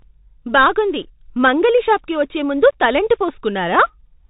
బాగుంది! మంగలి షాప్కి వచ్చే ముందు తలంటి పోస్కున్నారా?